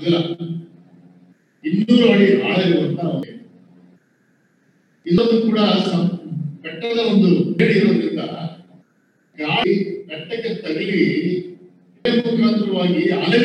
ಅಗಲ ಇನ್ನೂರು ಅಡಿ ಆಳ ಇರುವಂತಹ ಇದು ಸುತ್ತುವರೆದು ಕೂಡ ಬೆಟ್ಟದ ಒಂದು ಶ್ರೇಣಿ ಇರೋದ್ರಿಂದ ಗಾಳಿ ಬೆಟ್ಟಕ್ಕೆ ತಗಲಿ ಮುಖಾಂತರವಾಗಿ ಅಲೆಗಳು